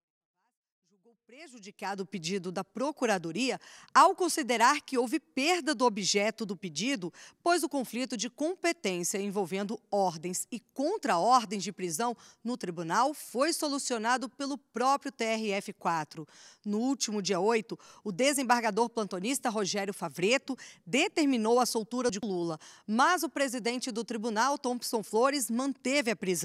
Laurita Vaz julgou prejudicado o pedido da Procuradoria ao considerar que houve perda do objeto do pedido, pois o conflito de competência envolvendo ordens e contra-ordens de prisão no tribunal foi solucionado pelo próprio TRF-4. No último dia 8, o desembargador plantonista Rogério Favreto determinou a soltura de Lula, mas o presidente do tribunal, Thompson Flores, manteve a prisão.